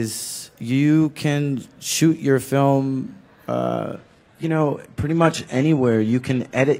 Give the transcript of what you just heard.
you can shoot your film you know, pretty much anywhere you can edit